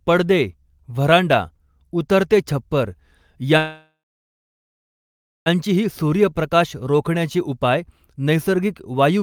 पडदे, व्हरांडा, उतरते छप्पर यांचीही सूर्यप्रकाश रोखण्याचे उपाय नैसर्गिक